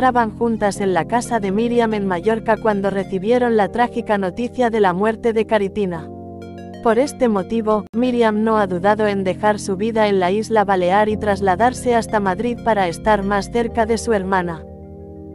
encontraban juntas en la casa de Miriam en Mallorca cuando recibieron la trágica noticia de la muerte de Caritina. Por este motivo, Miriam no ha dudado en dejar su vida en la isla Balear y trasladarse hasta Madrid para estar más cerca de su hermana.